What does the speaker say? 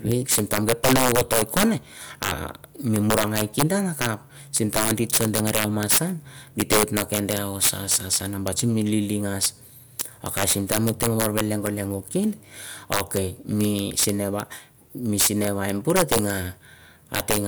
vato an akapatei ra murangai mo ite me soemi sasa nambaut okapate sim taim e soe bu kain kapinots malan an ta me bait malan an akapate, i te